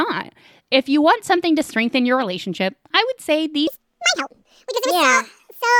not. If you want something to strengthen your relationship, I would say these might help, which because there was yeah. so so